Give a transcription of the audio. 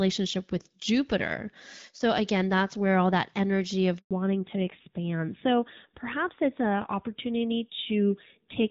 relationship with Jupiter. So again, that's where all that energy of wanting to expand. So perhaps it's an opportunity to take